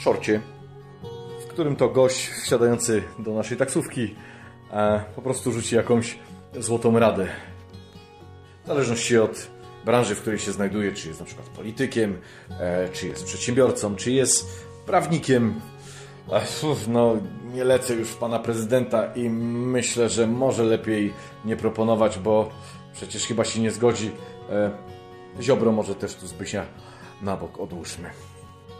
szorcie, w którym to gość wsiadający do naszej taksówki e, po prostu rzuci jakąś złotą radę w zależności od branży, w której się znajduje, czy jest na przykład politykiem, e, czy jest przedsiębiorcą, czy jest prawnikiem. no, nie lecę już w pana prezydenta i myślę, że może lepiej nie proponować, bo przecież chyba się nie zgodzi. E, Ziobro może też tu Zbysia na bok odłóżmy.